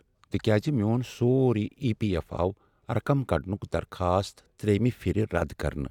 تکیازِ میٛون سورُے ایی پی ایف آو رقم کڈنُک درخاست ترٛیٚیمہِ پھرِ رد کرنہٕ۔